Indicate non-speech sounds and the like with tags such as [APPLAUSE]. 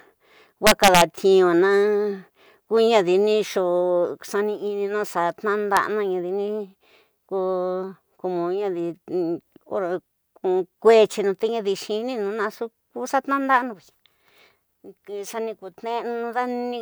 waka datiuna, ku nadi nixu xani'ina xa tnanda'ana ñadi, ko ñadi [HESITATION] kuetyinu te ñadi xininu naxu ku xa tnan danu xa ni ku tneenu, dani